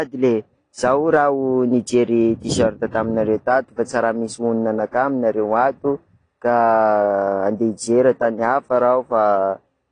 ley! Zaho io r'aho nijery t-shirt taminareo tato, fa tsa raha misy onona an'akahy aminareo ato, ka ande hijery an-tany hafa r'aho fa